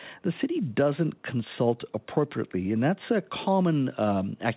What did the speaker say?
the city doesn't consult appropriately accurately. And that's a common um,